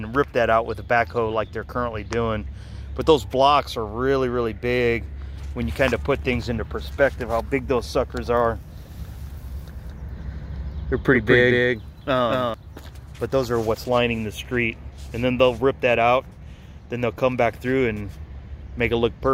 rip that out with a backhoe like they're currently doing. But those blocks are really, really big when you kind of put things into perspective, how big those suckers are. They're pretty big. Um, but those are what's lining the street. And then they'll rip that out. Then they'll come back through and make it look